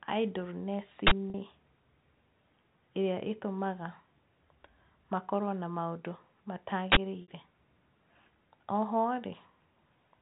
idleness inĩ ĩrĩa ĩtũmaga makorwo na maũndũ mataagĩrĩire. O ho rĩ